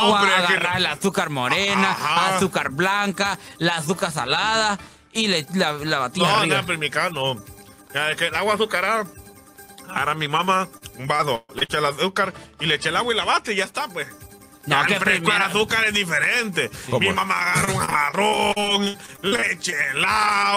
hombre, que... el azúcar morena, azúcar blanca, la azúcar salada y la, la No, arriba. no, pero mi casa no. Es que el agua azucarada, ahora mi mamá, un vaso, le echa el azúcar y le echa el agua y la bate y ya está, pues. No, el que el azúcar es diferente. Mi mamá agarra un jarrón, le echa el